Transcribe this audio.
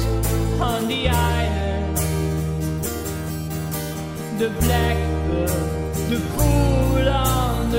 on the island. The blackbird, the pool on